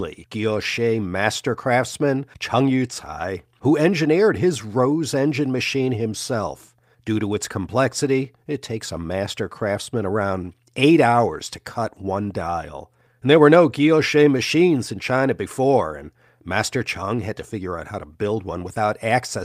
Guilloche master craftsman, Cheng Yucai, who engineered his Rose engine machine himself. Due to its complexity, it takes a master craftsman around eight hours to cut one dial. And there were no guilloche machines in China before, and Master Chung had to figure out how to build one without access